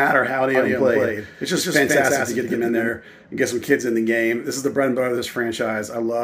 matter how any of them played. It's just fantastic to get them in there and get some kids in the game. This is the bread and butter of this franchise. I loved,